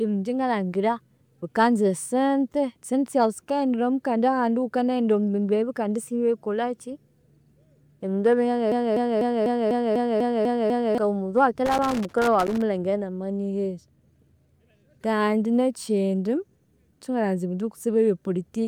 Kutsibu inje ngalhangilha bikanza esyasente. Esyasente syaghu sikanaghenderomo kandi ighukanaghenda, ahandi isiwendikolhakyi, ebindu ebiringangebyu Kwihi omundu oyukendilhabamu ghukendibya iwabirimulenja namani eyihi. Kandi nekyindi, singalyanza ebindu kutsibu ebye politiki.